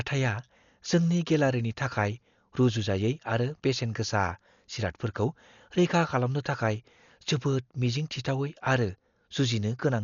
हाथाया जोंनि गेलारिनि थाखाय रुजुजायै आरो बेसेन-गोसा जिरादफोरखौ रैखा खालामनो थाखाय जोबोद मिजिं थिथावै आरो जुजिनो गोनां